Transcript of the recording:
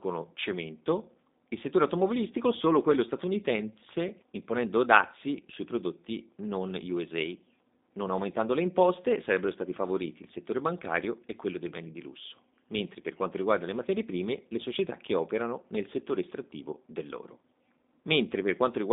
cemento, il settore automobilistico solo quello statunitense, imponendo dazi sui prodotti non USA. Non aumentando le imposte sarebbero stati favoriti il settore bancario e quello dei beni di lusso, mentre per quanto riguarda le materie prime, le società che operano nel settore estrattivo dell'oro mentre per quanto